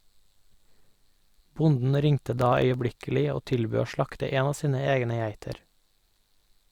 Bonden ringte da øyeblikkelig og tilbød å slakte en av sine egne geiter.